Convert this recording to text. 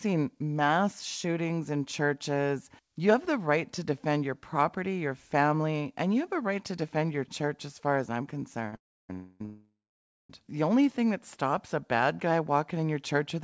seen mass shootings in churches, you have the right to defend your property, your family, and you have a right to defend your church as far as I'm concerned. The only thing that stops a bad guy walking in your church with